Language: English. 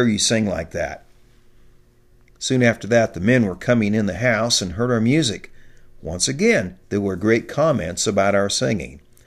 you sing like that. Soon after that, the men were coming in the house and heard our music. Once again, there were great comments about our singing.